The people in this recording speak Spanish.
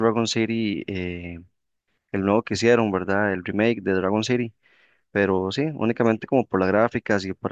Dragon City, eh, el nuevo que hicieron, ¿verdad? El remake de Dragon City, pero sí, únicamente como por las gráficas y por